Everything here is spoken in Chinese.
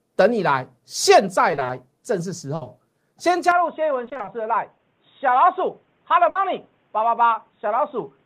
等你来，现在来正是时候。先加入谢一文、谢老师的 l i n e 小老鼠 hot money 八八八，小老鼠